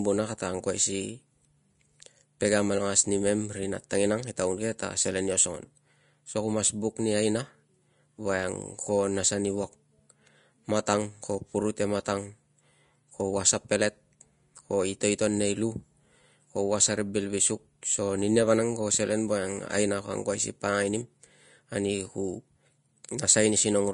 tumbuna kata angkuai si pege amalangas nimem ri nat tanginang i taun ke ta selen i osongon so ku mas buk ni aina voiang ko nas ani vuak matang, ko was a pelet, ko itoiton nei lu, ko was a ri bil visuk so ninia vanang ko selen voiang aina ki angkuai si pakangai anim ani ku nasal ani sinong